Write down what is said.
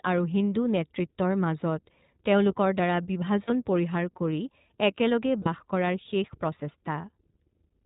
আৰু হিন্দু নেতৃত্বৰ মাজত তেওঁলোকৰ দ্বাৰা বিভাজন পৰিহাৰ কৰি একেলগে বাস কৰাৰ শেষ প্ৰচেষ্টা।